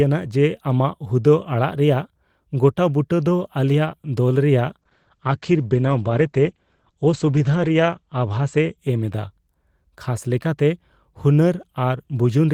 ᱡᱮ ᱟᱢᱟᱜ ᱦᱩᱫᱟᱹ ᱟᱲᱟᱜ ᱨᱮᱭᱟᱜ ᱜᱚᱴᱟᱼᱵᱩᱴᱟᱹ ᱫᱚ ᱟᱞᱮᱭᱟᱜ ᱫᱚᱞ ᱨᱮᱭᱟᱜ ᱟᱹᱠᱷᱤᱨ ᱵᱮᱱᱟᱣ ᱵᱟᱨᱮᱛᱮ ᱚᱥᱩᱵᱤᱫᱷᱟ ᱨᱮᱭᱟᱜ ᱟᱵᱷᱟᱥ ᱮ ᱮᱢ ᱮᱫᱟ, ᱠᱷᱟᱥ ᱞᱮᱠᱟᱛᱮ ᱦᱩᱱᱟᱹᱨ ᱟᱨ ᱵᱩᱡᱩᱱ